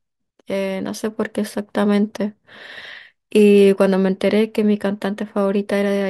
eh, no sé por qué exactamente. Y cuando me enteré que mi cantante favorita era de